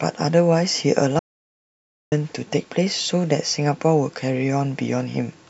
but otherwise he allowed to take place so that Singapore would carry on beyond him